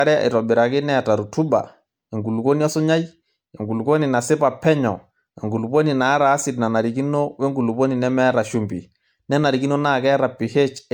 aitobiraki neta rutuba (enkulukuoni osunyai, enkulukuoni nasipa penyo, enkuluponi naata asid nanarikino wenkulupuoni nemeeta shumbi) nenarikino naa keeta PH